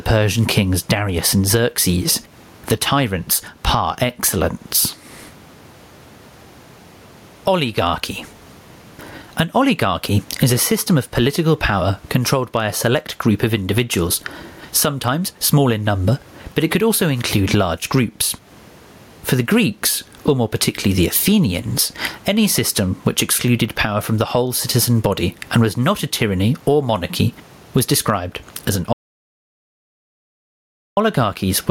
Persian kings Darius and Xerxes, the tyrants par excellence. Oligarchy. An oligarchy is a system of political power controlled by a select group of individuals, sometimes small in number, but it could also include large groups. For the Greeks, or more particularly the Athenians, any system which excluded power from the whole citizen body and was not a tyranny or monarchy was described as an Oligarchies were